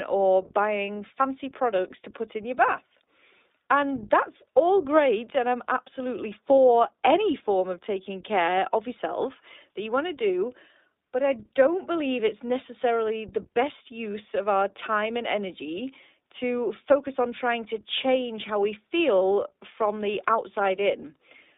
or buying fancy products to put in your bath. And that's all great. And I'm absolutely for any form of taking care of yourself that you want to do. But I don't believe it's necessarily the best use of our time and energy to focus on trying to change how we feel from the outside in